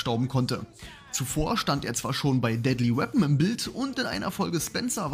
abstauben konnte. Zuvor stand er zwar schon bei Deadly Weapon im Bild und in einer Folge Spencer